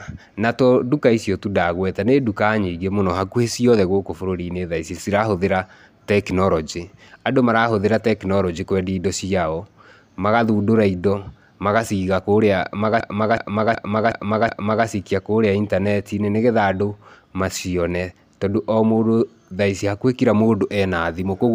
na to nduka icio tu ndagweta nĩ nduka nyingĩ mũno hakuhĩ ciothe bururi-inĩ thaa ici cirahuthĩra tekinoronjĩ. Andũ marahũthĩra tekinoronjĩ kwendia indo ciao magathũndũra indo magaciga kũrĩa magacikia kũrĩa intaneti-inĩ nĩgetha andũ macione tondũ omũndũ thaa ici hakuhĩ kira mũndũ ena thimũ kogũo